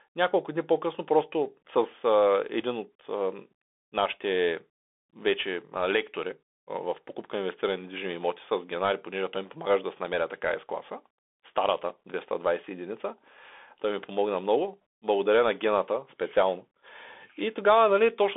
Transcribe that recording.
няколко дни по-късно просто с а, един от а, нашите вече а, лектори а, в покупка на инвестиране на недвижими имоти с Генари, понеже той ми помагаше да се намеря така S-класа, старата 220 единица, той ми помогна много, благодаря на гената специално. И тогава, нали, точно